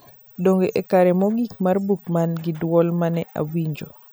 duog e kare mogik mar book man gi duol mane awinjo